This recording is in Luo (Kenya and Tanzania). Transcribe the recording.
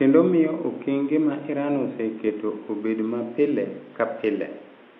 Kendo miyo okenge ma Iran oseketo obed ma pile ka pile."